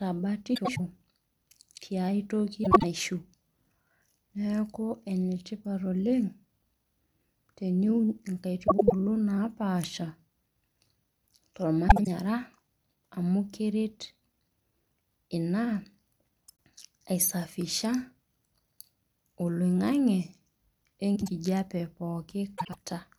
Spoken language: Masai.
batisho, tiai toki naishiu. Neeku enetipat oleng, teniun inkaitubulu napaasha, tormanyara, amu keret ina ai safisha oloing'ang'e, wenkijape pooki kata.